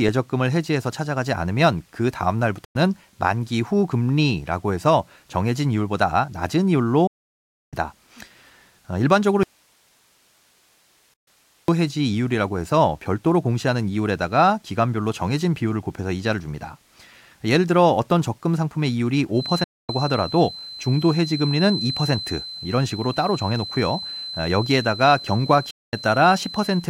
예적금을 해지해서 찾아가지 않으면 그 다음 날부터는 만기 후 금리라고 해서 정해진 이율보다 낮은 이율로 붙습니다. 어, 일반적으로 해지 이율이라고 해서 별도로 공시하는 이율에다가 기간별로 정해진 비율을 곱해서 이자를 줍니다. 예를 들어 어떤 적금 상품의 이율이 5%라고 하더라도 중도 해지 금리는 2% 이런 식으로 따로 정해놓고요. 아, 여기에다가 경과 기간에 따라 10%에서